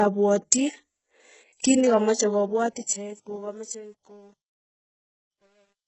apwatii kiit nekamache kopwat ichek ng'okameche ko- koyai